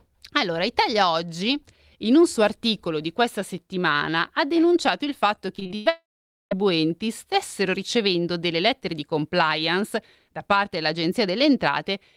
Allora, Italia oggi in un suo articolo di questa settimana ha denunciato il fatto che diversi contribuenti stessero ricevendo delle lettere di compliance da parte dell'Agenzia delle Entrate